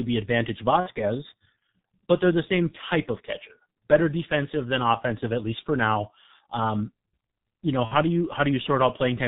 be advantage vazquez but they're the same type of catcher better defensive than offensive at least for now um, you know how do you how do you sort out playing time